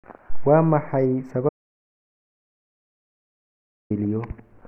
waa maxay sababta geliyo?